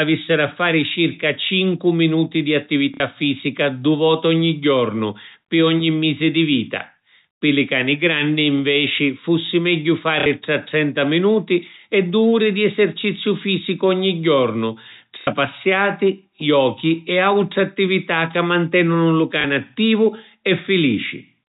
avìssiru a fari circa cincu minuti di attività fisica du’ voti ogni jornu pi ogni misi di vita. Pi li cani granni, nveci, fussi megghiu fari tra trenta minuti e du’ uri di eserciziu fìsicu ogni jornu, tra passiati, jochi e àutri attività ca mantènunu lu cani attivu e filici.